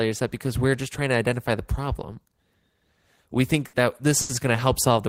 is that because we're just trying to identify the problem we think that this is going to help solve the